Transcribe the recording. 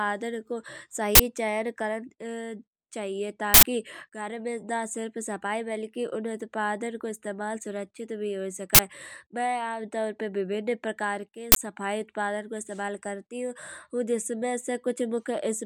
उत्पादन को सही चयन करण चाहिए। ताकि घर में न केवल सफाई बल्की उन उत्पादन को इस्तेमाल सुरक्षित भी हुई सकाए। मै आम तौर पे विभिन्न प्रकार के सफाई उत्पादन को इस्तेमाल करती हूँ। जिनमे से कुछ मुख्य इस